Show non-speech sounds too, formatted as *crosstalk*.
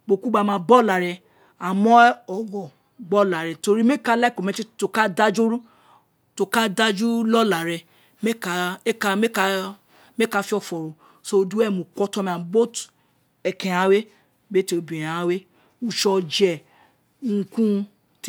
ubo ki ubo ti wo ma bo oláàre, aghan mu ogho gbe oláàre, tori méè ka like ometiétié ti o ka da julé oláàre, ti o ka da ju lé oláà re, méè ka *hesitation* méè ka like ro, were mo ko oton ghan both ẹkẹren ghan wé biri ti ebiren ghan wé usé oje urun ki urun ti